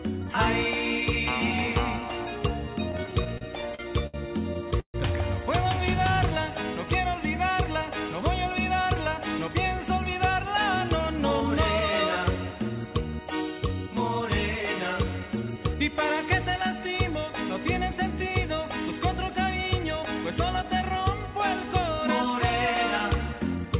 pues solo te rompo el corazón.